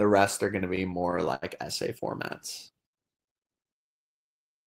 the rest are going to be more like essay formats.